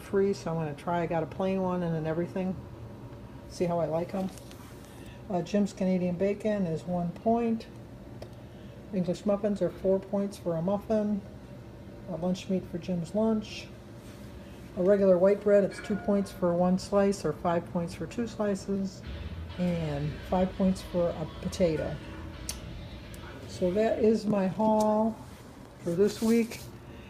free, so I'm going to try. I got a plain one and then everything. See how I like them. Uh, Jim's Canadian Bacon is one point. English muffins are four points for a muffin. A lunch meat for Jim's lunch. A regular white bread, it's two points for one slice or five points for two slices. And five points for a potato. So that is my haul for this week.